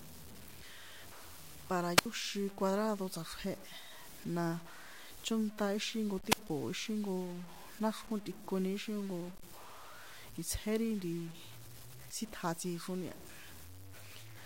para yóxin kuadrado tsꞌaxrje, naaa, chónṭa éxi jnko tipo éxi nko náxrjón tꞌikoni íxin nko itsjé ri ntiii, síṭja tsixroni,